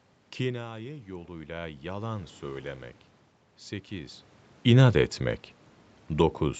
Kinaye yoluyla yalan söylemek. 8. İnat etmek. 9.